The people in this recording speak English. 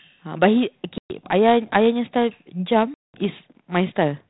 ah but he okay ayah ayahnya stail jam is my style